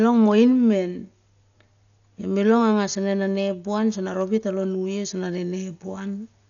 long mo in men, yo me long anga sene na nebuan sona rovie talo nuye sona nene buan.